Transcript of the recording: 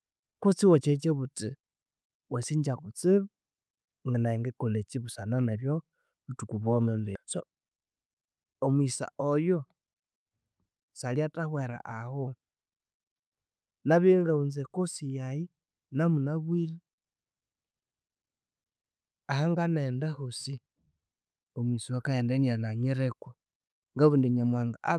kutsi iwakya kyabuwawuthi wasingya kutsibu nayi ngikolha ekyi busana nebyo nobuthuku obowamambererya so omughisa oyo salyathahwera aho nabyangawunza ecourse yayi namunabire ahanganaghenda wosi omughisa wakaghenda inananyiriko, ngabuwa indi nyamuhanga